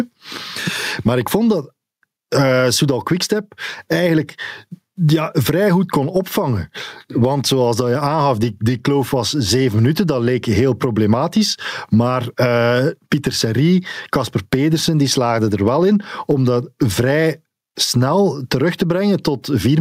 Maar ik vond dat Soudal Quickstep eigenlijk ja, vrij goed kon opvangen. Want zoals dat je aangaf, die, kloof was zeven minuten. Dat leek heel problematisch. Maar eh, Pieter Serrie, Casper Pedersen, die slaagden er wel in. Om dat vrij snel terug te brengen tot vier